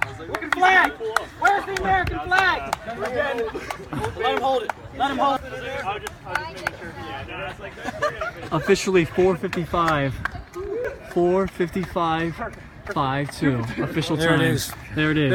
Where's American flag? Where's the American flag? Let him hold it. Let him hold it in there. i Officially 455. 455. 5 2. Official there time. It is. There it is.